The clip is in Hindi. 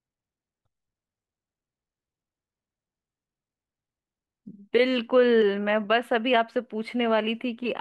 बिल्कुल मैं बस अभी आपसे पूछने वाली थी कि